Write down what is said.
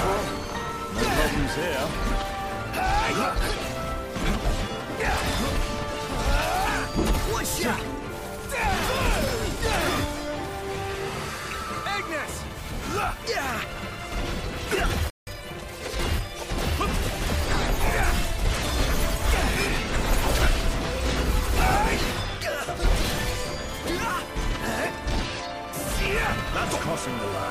crossing the line.